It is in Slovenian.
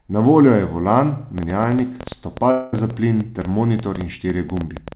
Na voljo je volan, menjalnik, stopalka za plin, ter monitor in štirje gumbi.